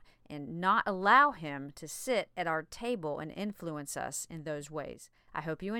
and not allow him to sit at our table and influence us in those ways. I hope you